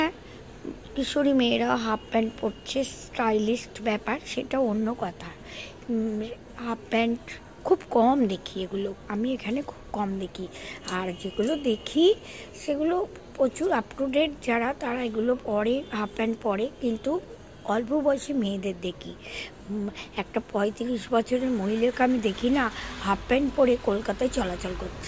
কিশোরী মেয়েরা half pant পরছে stylist ব্যাপার সেটা অন্য কথা হাফ প্যান্ট খুব কম দেখি এগুলো আমি এখানে খুব কম দেখি আর যেগুলো দেখি সেগুলো প্রচুর আপ টু ডেট যারা তারা এগুলো পরে হাফ প্যান্ট পরে কিন্তু অল্প বয়সী মেয়েদের দেখি একটা পঁয়ত্রিশ বছরের মহিলাকে আমি দেখি না হাফ প্যান্ট পরে কলকাতায় চলাচল করছে